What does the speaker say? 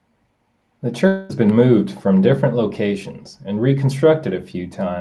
The church has been moved from different locations and reconstructed a few times.